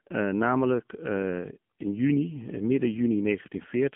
Eh, namelijk eh, in juni, midden juni 1940,